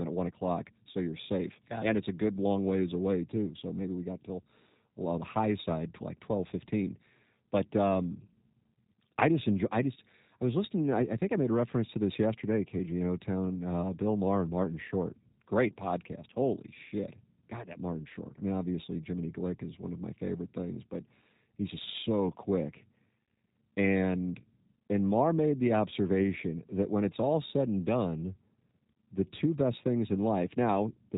at one o'clock, so you're safe, got and it. it's a good long ways away too. So maybe we got till well, the high side to like twelve fifteen, but um, I just enjoy. I just I was listening. I, I think I made reference to this yesterday. KG and O Town, uh, Bill Maher and Martin Short. Great podcast. Holy shit. God, that Martin Short. I mean, obviously, Jiminy Glick is one of my favorite things, but he's just so quick. And and Maher made the observation that when it's all said and done, the two best things in life. Now,